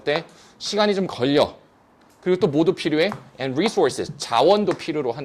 어때? 시간이 좀 걸려. 그리고 또 뭐도 필요해? and resources. 자원도 필요로 한다